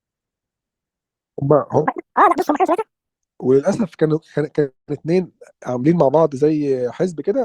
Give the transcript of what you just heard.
هم هم اه لا بص هم كانوا ثلاثه وللاسف كانوا كان كان اتنين عاملين مع بعض زي حزب كده